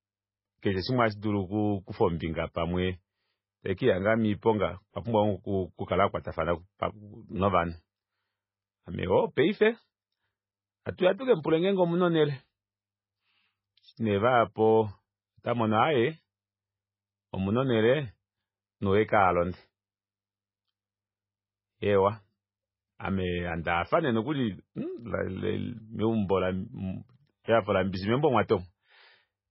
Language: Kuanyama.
Keshe shimwe ohashidulu okukufa ombinga pamwe tekihanga moiponga okwa pumbwa ngoo okukala hakwatafana novanhu ame oo paife hatuya tukemupule ngenge omuna onele eshi nee vayapo aaye omuna onele neuye ashike alonde eewa ame handahafa nee nokuli ehafo lambishi meumbo mwatomwa